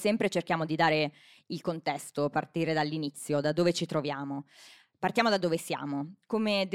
sempre cerchiamo di dare il contesto, partire dall'inizio, da dove ci troviamo. Partiamo da dove siamo. Come